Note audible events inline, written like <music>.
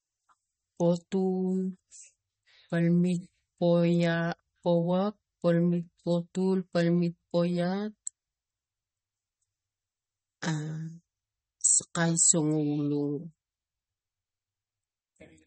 potul polmet poai powat palmet patul palmet poiat <hesitation> saikai songowlong